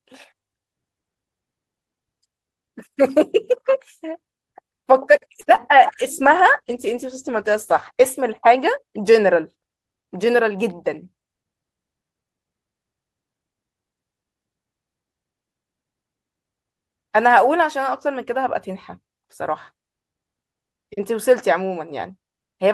فكر لا اسمها انت انت وصلتي المنطقه الصح اسم الحاجه جنرال جنرال جدا انا هقول عشان أنا اكتر من كده هبقى تنحى بصراحه انت وصلتي عموما يعني هي